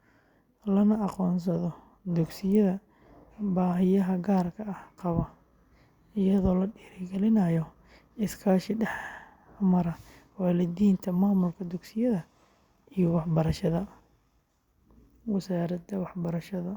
lana aqoonsado dugsiyada baahiyaha gaar ah qaba, iyadoo la dhiirrigelinayo iskaashi dhex mara waalidiinta, maamulka dugsiyada, iyo wasaaradda waxbarashada.